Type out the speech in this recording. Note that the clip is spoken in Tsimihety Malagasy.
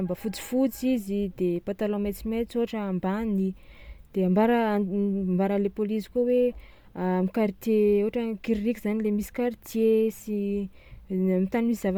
lamba fotsifotsy izy de pataloha maitsomaitso ôhatra ambany de ambara m- mbara me pôlisy koa hoe am'kartie ohatra hoe Ankiririky zany le misy kartie sy am'tany misy